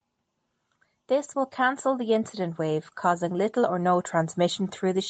This will cancel the incident wave causing little or no transmission through the sheet.